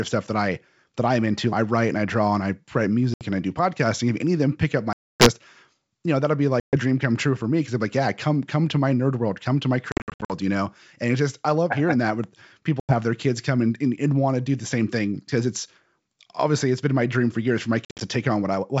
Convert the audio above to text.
stuff that I that I'm into, I write and I draw and I write music and I do podcasting. If any of them pick up my you know, that'll be like dream come true for me because I'm like, yeah, come come to my nerd world, come to my creative world, you know. And it's just I love hearing that with people have their kids come and and, and want to do the same thing because it's obviously it's been my dream for years for my kids to take on what I what